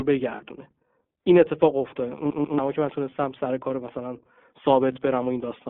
بگردونه این اتفاق افتاد اون زمان که من تونستم سر کار مثلا ثابت برم و این داستان